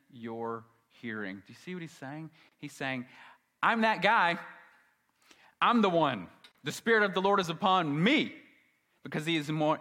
your hearing. Do you see what he's saying? He's saying, I'm that guy. I'm the one. The Spirit of the Lord is upon me because he has